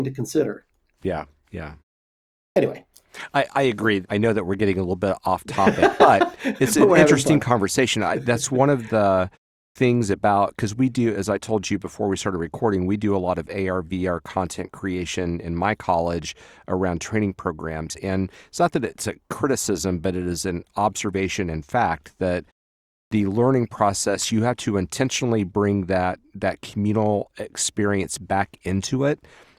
to consider. Yeah. Yeah. Anyway. I, I agree. I know that we're getting a little bit off topic, but it's an interesting conversation. I, that's one of the things about because we do, as I told you before we started recording, we do a lot of AR, VR content creation in my college around training programs. And it's not that it's a criticism, but it is an observation and fact that the learning process you have to intentionally bring that that communal experience back into it